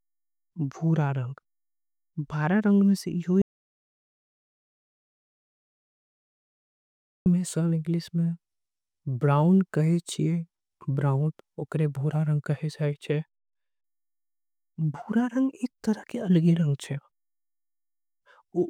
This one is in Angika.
भूरा रंग भी बारह रंग में से एक इंग्लिश में ब्राउन कलर कहे। छे गुलाबी रंग ज्यादातर बच्ची सब के। पसंद आवे छे छोट छोट निक निक।